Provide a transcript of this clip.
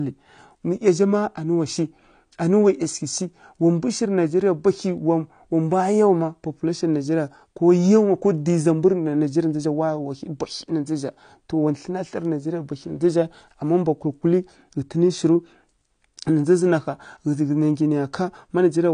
nǝ, ˈiya zha má anǝ wa shi anǝ wa ˈyashighǝ shi, wa mbwa shi rǝ nigeria bwahyi, wa mbwa yawamá population rǝ nigeria ko yawa ko dǝyi za mbwa rǝ nigeria wa hya yawa na ndza zǝ zha. To wa thlǝna thlarǝ rǝ nigeria na ndza zǝ zha, ghǝtǝnǝ shirǝw na ndza zǝn na ƙha, to ghǝzǝ na nggyi ya nǝya ká, má nigeria